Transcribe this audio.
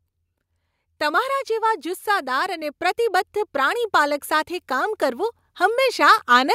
તમારા જેવા જુસ્સાદાર અને પ્રતિબદ્ધ પ્રાણીપાલક સાથે કામ કરવું હંમેશા